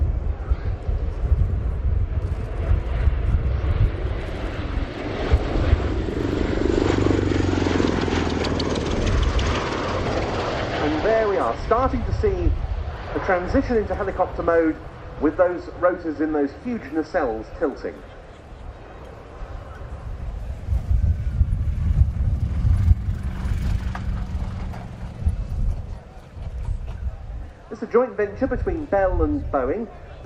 are starting to see the transition into helicopter mode with those rotors in those huge nacelles tilting. It's a joint venture between Bell and Boeing.